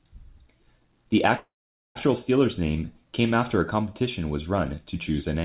The actual 'Steelers' name came after a competition was run to choose a